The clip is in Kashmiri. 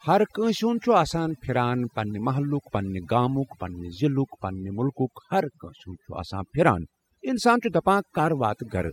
ہر کٲنٛسہِ ہُنٛد چھِ آسان پھران پننہِ محلُک، پنٛنہِ گامُک، پننہِ ضلعک، پننہِ مٕلکُک، ہرکٲنٛسہِ ہُنٛد چھ آسان پھران۔ اِنسان چھِ دپان کَر واتہِ گرٕ۔